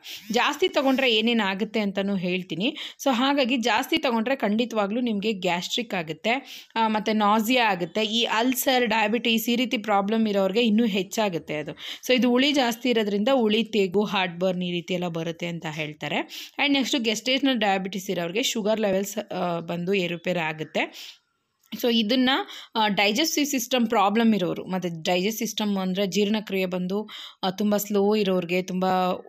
ಜಾಸ್ತಿ ತಗೊಂಡ್ರೆ ಏನೇನಾಗುತ್ತೆ ಅಂತಲೂ ಹೇಳ್ತೀನಿ ಸೊ ಹಾಗಾಗಿ ಜಾಸ್ತಿ ತಗೊಂಡ್ರೆ ಖಂಡಿತವಾಗ್ಲೂ ನಿಮಗೆ ಗ್ಯಾಸ್ಟ್ರಿಕ್ ಆಗುತ್ತೆ ಮತ್ತು ನಾಸಿಯಾ ಆಗುತ್ತೆ ಈ ಅಲ್ಸರ್ ಡಯಾಬಿಟೀಸ್ ಈ ರೀತಿ ಪ್ರಾಬ್ಲಮ್ ಇರೋರಿಗೆ ಇನ್ನೂ ಹೆಚ್ಚಾಗುತ್ತೆ ಅದು ಸೊ ಇದು ಉಳಿ ಜಾಸ್ತಿ ಇರೋದ್ರಿಂದ ಉಳಿ ತೇಗು ಹಾರ್ಟ್ ಬರ್ನ್ ಈ ರೀತಿ ಎಲ್ಲ ಬರುತ್ತೆ ಅಂತ ಹೇಳ್ತಾರೆ ಆ್ಯಂಡ್ ನೆಕ್ಸ್ಟು ಗೆಸ್ಟೇಷನಲ್ ಡಯಾಬಿಟಿಸ್ ಇರೋರಿಗೆ ಶುಗರ್ ಲೆವೆಲ್ಸ್ ಬಂದು ಏರುಪೇರು ಆಗುತ್ತೆ ಸೊ ಇದನ್ನು ಡೈಜೆಸ್ಟಿವ್ ಸಿಸ್ಟಮ್ ಪ್ರಾಬ್ಲಮ್ ಇರೋರು ಮತ್ತು ಡೈಜೆಸ್ಟ್ ಸಿಸ್ಟಮ್ ಅಂದರೆ ಜೀರ್ಣಕ್ರಿಯೆ ಬಂದು ತುಂಬ ಸ್ಲೋ ಇರೋರಿಗೆ ತುಂಬ